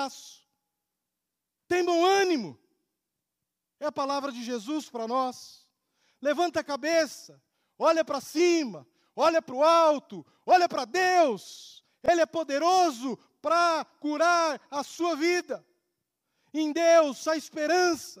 fracasso. Tem bom ânimo. É a palavra de Jesus para nós. Levanta a cabeça, olha para cima, olha para o alto, olha para Deus. Ele é poderoso para curar a sua vida. Em Deus há esperança,